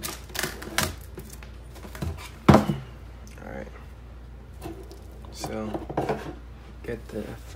Alright, so get the